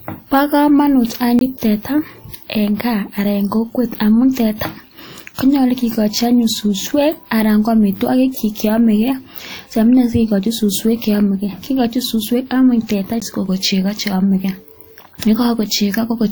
Bo kamanut anyun kerib teta en gaa anan eng kokwet amun teta konyolu anyon ke kochi suswek anan ko amitwogik che kaime, amune sikikochi suswek cheamekee? Kikochi suswek ame teta sikokon chego che amegee. Ye kako chego ko